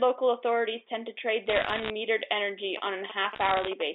local authorities tend to trade their unmetered energy on a half-hourly